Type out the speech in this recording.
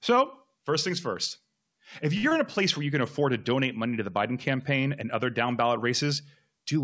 So, first things first. If you're in a place where you can afford to donate money to the Biden campaign and other down ballot races, do